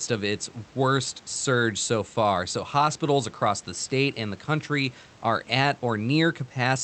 of its worst surge so far. So, hospitals across the state and the country are at or near capacity.